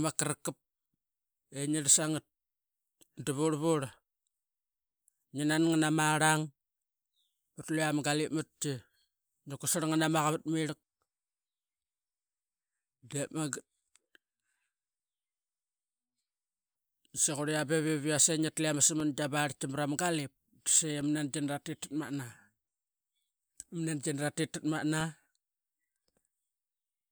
ma karakap engi rlasangat davurlvurl. Ngi nan ngana marlang pat luia ma galip matki, ngi kutsarl ngana ma qavat mi rlak dep magat, sequrlia beviase ngitle ama samangi vara ma galip dase ama nangina tatit tatmatna. Ama nangina ratmatna